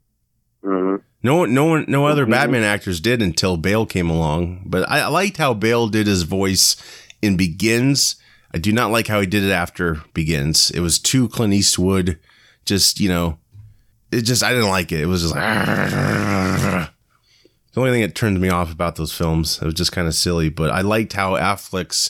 mm-hmm. No, no one, no mm-hmm. other mm-hmm. Batman actors did until Bale came along. But I, I, liked how Bale did his voice in Begins. I do not like how he did it after Begins. It was too Clint Eastwood. Just you know, it just I didn't like it. It was just like the only thing that turned me off about those films. It was just kind of silly. But I liked how Affleck's